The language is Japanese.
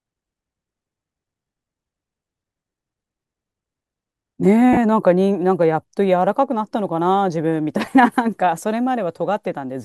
ねえなんかになんかやっと柔らかくなったのかな自分みたいな なんかそれまでは尖ってたんで